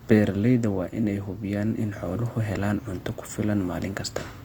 Beeralayda waa in ay hubiyaan in xooluhu helaan cunto ku filan maalin kasta.